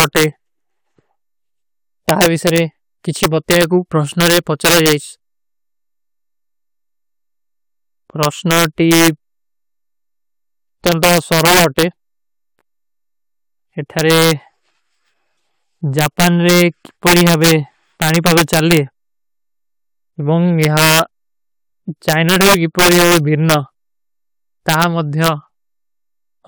ଅଟେ। ତହାଁ ଵିଶରେ କିଛୀ ବତ୍ତେ ହୈ କୁଛ ପ୍ରୋଶନାରେ ପୋଚରା ଜାଈଶ। ପ୍ରୋଶନାରେ ପୋଚରା